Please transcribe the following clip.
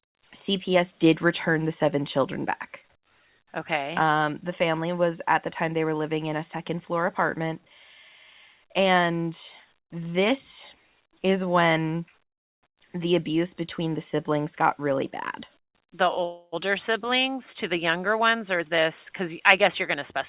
cps did return the seven children back okay um the family was at the time they were living in a second floor apartment and this is when the abuse between the siblings got really bad the older siblings to the younger ones or is this cuz I guess you're going to